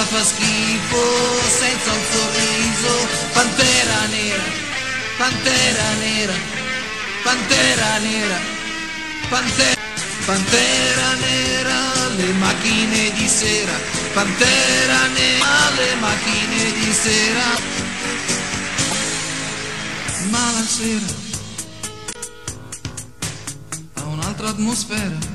fa schifo senza un sorriso, pantera nera, pantera nera, pantera nera, pantera pantera nera, le macchine di sera, pantera nera, le macchine di sera. Ma la sera ha un'altra atmosfera